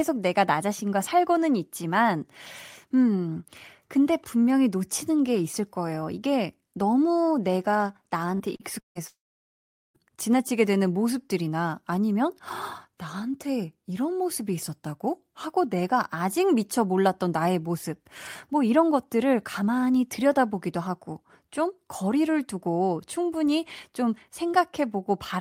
계속 내가 나 자신과 살고는 있지만, 음, 근데 분명히 놓치는 게 있을 거예요. 이게 너무 내가 나한테 익숙해서 지나치게 되는 모습들이나 아니면 나한테 이런 모습이 있었다고? 하고 내가 아직 미처 몰랐던 나의 모습. 뭐 이런 것들을 가만히 들여다보기도 하고 좀 거리를 두고 충분히 좀 생각해보고 바라볼